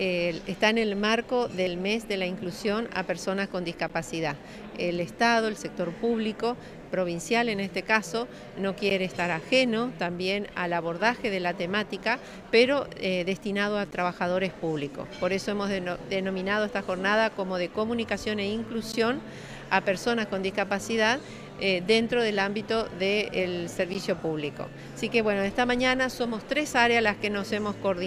eh, está en el marco del mes de la inclusión a personas con discapacidad. El Estado, el sector público, provincial en este caso, no quiere estar ajeno también al abordaje de la temática, pero eh, destinado a trabajadores públicos. Por eso hemos denominado esta jornada como de comunicación e inclusión a personas con discapacidad eh, dentro del ámbito del servicio público. Así que bueno, esta mañana somos tres áreas las que nos hemos